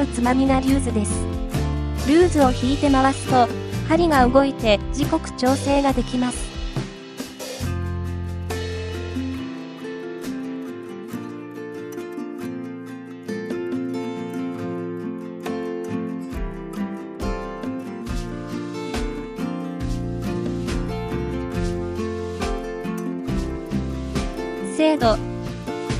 るつまみなリューズですルーズを引いて回すと針が動いて時刻調整ができます精度